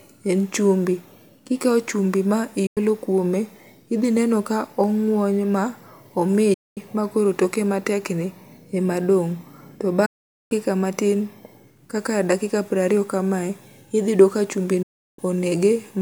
en chumbi. Kikao chumbi ma iolo kuome, idhi neno ka ong'wony ma omiji, ma koro toke matekni ema dong', to dakika matin, kaka dakina piero ariyo kamae, idhi yudo ka chumbi onege,